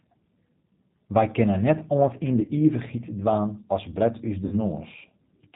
Wy kinne net oant yn de ivichheid dwaan as blet ús noas.